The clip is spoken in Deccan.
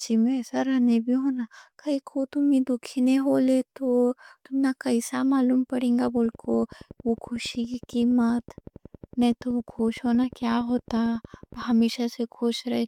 میں ایسا رہنے کچھ بھی ہونا۔ کائیں کوں تم دکھی نئی ہوے تو تمھکو کیسا معلوم پڑے گا بول کے خوشی کی قیمت؟ خوشی سے رہنا کیا ہوتا؟